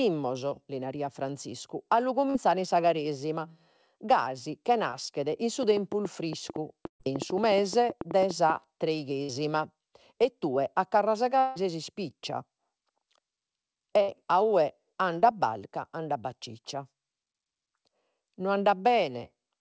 dezidimus, li naraiat Franziscu, a lu cominzare in sa Caresima, gasi che naschet in su tempus friscu, in su mese de sa treighesima, e tue a carrasegare ses ispiccia, e a ue andat Barca andat no andat bene